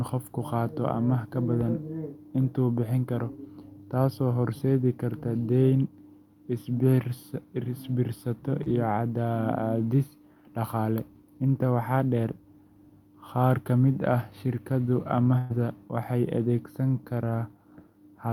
qofku qaato amaah ka badan intuu bixin karo, taasoo horseedi karta deyn isbiirsata iyo cadaadis dhaqaale. Intaa waxaa dheer, qaar ka mid ah shirkadaha amaahda waxay adeegsadaan